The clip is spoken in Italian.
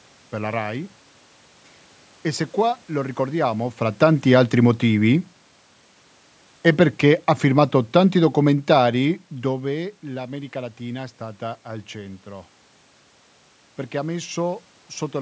per la RAI e se qua lo ricordiamo fra tanti altri motivi è perché ha firmato tanti documentari dove l'America Latina è stata al centro, perché ha messo sotto